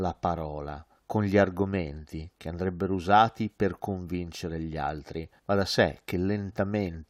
la parola, con gli argomenti che andrebbero usati per convincere gli altri. Va da sé che lentamente